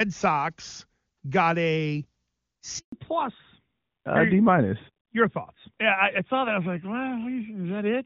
Sox got a C plus. Uh, D minus. Your thoughts? Yeah, I, I, saw that. I was like, well, is that it?